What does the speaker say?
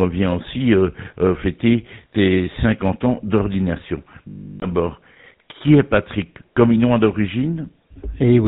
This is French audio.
reviens aussi euh, euh, fêter tes 50 ans d'ordination. d'abord, qui est Patrick Cominois d'origine Eh